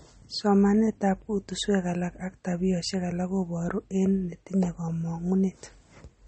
Somanetap kutuswek alak ak tapioshek alak koporu en netinye komongunet.